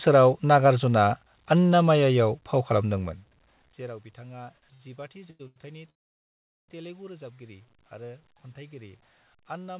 बोसोराव, नागार्जुनआ अन्नामय्याआव फाव खालामदोंमोन, जेराव बिथाङा 15थि जौथायनि तेलुगु रोजाबगिरि आरो खन्थायगिरि